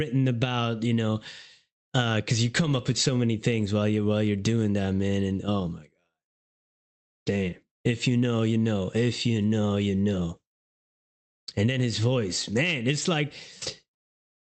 written about, you know, uh, cause you come up with so many things while you while you're doing that, man. And oh my god. Damn. If you know, you know. If you know, you know and then his voice man it's like